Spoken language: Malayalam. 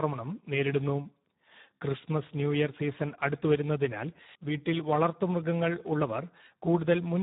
ആക്രമണം നേരിടുന്നു ക്രിസ്മസ് ന്യൂ ഇയർ സീസൺ അടുത്തു വരുന്നതിനാൽ വീട്ടിൽ വളർത്തുമൃഗങ്ങൾ ഉള്ളവർ കൂടുതൽ